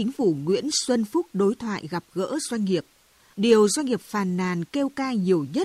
Chính phủ Nguyễn Xuân Phúc đối thoại gặp gỡ doanh nghiệp. Điều doanh nghiệp phàn nàn kêu ca nhiều nhất